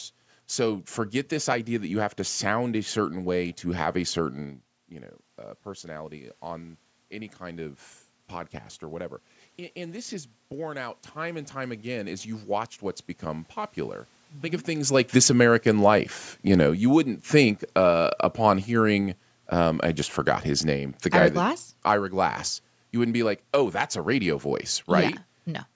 So forget this idea that you have to sound a certain way to have a certain, you know, uh, personality on any kind of podcast or whatever. And this is borne out time and time again as you've watched what's become popular. Think of mm-hmm. things like This American Life. You know, you wouldn't think uh, upon hearing – um, I just forgot his name. The guy Ira that, Glass. Ira Glass. You wouldn't be like, oh, that's a radio voice, right? Yeah. No.